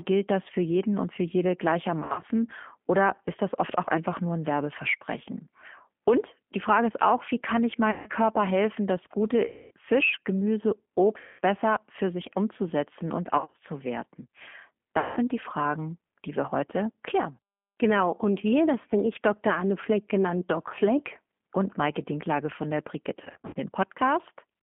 gilt das für jeden und für jede gleichermaßen oder ist das oft auch einfach nur ein Werbeversprechen? Und die Frage ist auch, wie kann ich meinem Körper helfen, das Gute in Fisch, Gemüse, Obst besser für sich umzusetzen und auszuwerten? sind die Fragen, die wir heute klären. Genau, und wir, das bin ich, Dr. Anne Fleck, genannt Doc Fleck. Und Maike Dinklage von der Brigitte. Und den Podcast